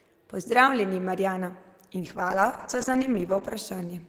Pozdravljeni, Marjana, in hvala za zanimivo vprašanje.